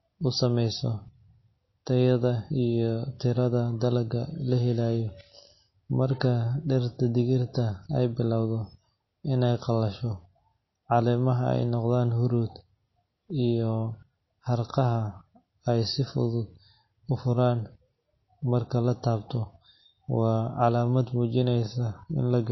u saameyso tayada iyo tirada dalagga la helayo. Marka dhirta digirta ay bilowdo inay qalasho, caleemaha ay noqdaan huruud, iyo harqaha ay si fudud u furaan marka la taabto, waa calaamad muujinaysa in la